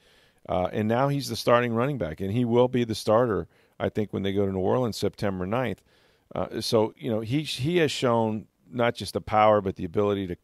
Uh, and now he's the starting running back, and he will be the starter, I think, when they go to New Orleans September 9th. Uh, so, you know, he, he has shown not just the power, but the ability to